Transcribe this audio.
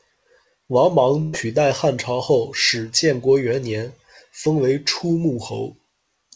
王莽取代汉朝后，始建国元年，封为初睦侯。